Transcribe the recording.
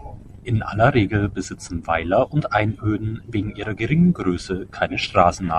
In aller Regel besitzen Weiler und Einöden wegen ihrer geringen Größe keine Straßennamen.